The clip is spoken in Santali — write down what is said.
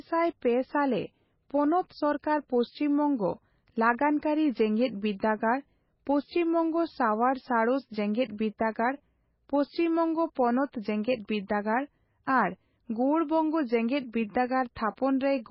ᱯᱮᱥᱟᱞᱨᱮ ᱯᱚᱱᱚᱛ ᱥᱚᱨᱠᱟᱨ ᱯᱚᱪᱷᱤᱢᱵᱚᱝᱜᱚ ᱞᱟᱜᱟᱱᱠᱟᱹᱨᱤ ᱡᱮᱜᱮᱫ ᱵᱤᱨᱫᱟᱹᱜᱟᱲ, ᱯᱚᱪᱷᱤᱢᱵᱚᱝᱜᱚ ᱥᱟᱣᱟᱨ ᱥᱟᱬᱮᱥ ᱡᱮᱜᱮᱫᱵᱤᱨᱫᱟᱹᱜᱟᱲ, ᱯᱚᱪᱷᱤᱢᱵᱚᱝᱜᱚ ᱯᱚᱱᱚᱛ ᱡᱮᱜᱮᱫᱵᱤᱨᱫᱟᱹᱜᱟᱲ ᱟᱨ ᱜᱳᱣᱚᱲᱵᱚᱝᱜᱚ ᱡᱮᱜᱮᱫᱵᱤᱨᱫᱟᱹᱜᱟᱲ ᱛᱷᱟᱯᱚᱱ ᱨᱮᱭ